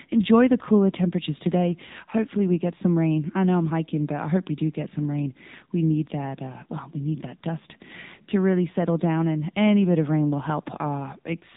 Enjoy the cooler temperatures today. Hopefully, we get some rain. I know I'm hiking, but I hope we do get some rain. We need that. Uh, well, we need that dust to really settle down, and any bit of rain will help. our